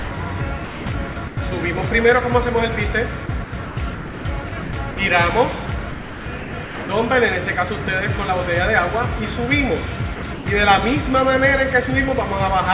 Subimos primero como hacemos el bíceps, tiramos el dumbbell, en ese caso ustedes con la botella de agua y subimos y de la misma manera en que subimos, vamos a bajar